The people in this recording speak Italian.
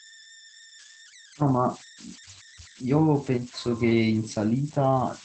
No, ma io penso che in salita,